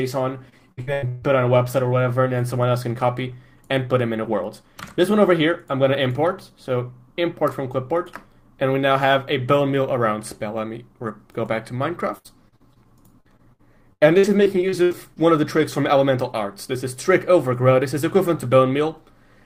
JSON. You can then put on a website or whatever, and then someone else can copy and put them in a world. This one over here, I'm gonna import. So import from clipboard, and we now have a bone meal around spell. Let me go back to Minecraft. And this is making use of one of the tricks from Elemental Arts. This is Trick Overgrow. This is equivalent to Bone Meal.